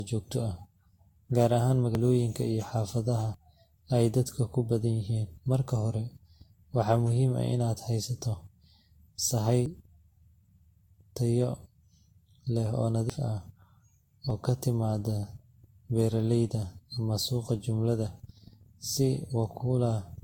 joogto ah, gaar ahaan magaalooyinka iyo xaafadaha ay dadka ku badan yihiin. Marka hore, waxaa muhiim ah in aad haysato sahay tayo leh oo nadiif ah ka timaadda beeraley ama suuqa jumlada sida Wakulima